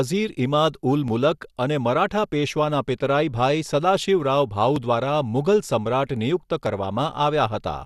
વઝિર ઇમાદ ઉલ મુલક અને મરાઠા પેશવાના પિતરાઈ ભાઈ સદાશિવરાવ ભાઉ દ્વારા મુઘલ સમ્રાટ નિયુક્ત કરવામાં આવ્યા હતા.